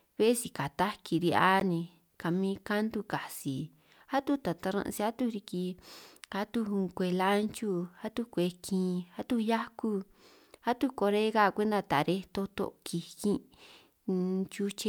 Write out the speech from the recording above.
bé si kataj kiri'hia ni kamin kantu katsi, atuj ta ta taran' si atuj riki atuj kwej lanchu, atuj kwej kin, atuj hiakuj, atuj koj rega kwenta tare'ej tato' kij kin', chuche